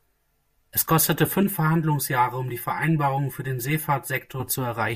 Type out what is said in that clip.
Es kostete fünf Verhandlungsjahre, um die Vereinbarung für den Seefahrtsektor zu erreichen.